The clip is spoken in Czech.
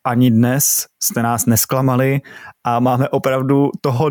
ani dnes jste nás nesklamali a máme opravdu toho